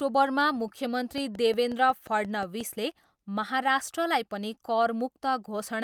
अक्टोबरमा मुख्यमन्त्री देवेन्द्र फडणविसले महाराष्ट्रलाई पनि करमुक्त घोषणा